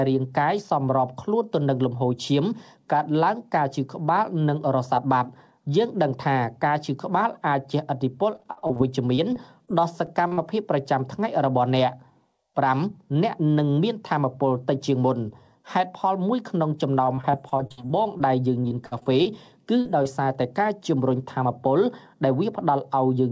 រាងកាយសំរបខ្លួនទៅនឹងលំហូរឈាមកើតឡើងការជឺក្បាលនិងរសាត់បាត់យើងដឹងថាការជឺក្បាលអាចជះឥទ្ធិពលអវិជ្ជមានដល់សកម្មភាពប្រចាំថ្ងៃរបស់អ្នក5អ្នកនឹងមានធម៌ពលតិចជាងមុន ហេតុផលមួយក្នុងចំណោមហេតុផលចម្បងដែលយើងញៀនកាហ្វេគឺដោយសារតែការជំរុញធម៌ពលដែលវាផ្ដល់ឲ្យយើ